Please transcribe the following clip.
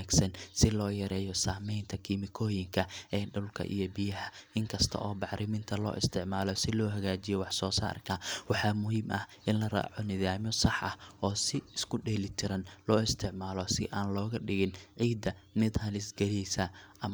wanaagsan, si loo yareeyo saamaynta kiimikooyinka ee dhulka iyo biyaha. In kasta oo bacriminta loo isticmaalo si loo hagaajiyo wax-soo-saarka, waxaa muhiim ah in la raaco nidaamyo sax ah oo si isku dheelitiran loo isticmaalo, si aan looga dhigin ciidda mid halis galaysa ama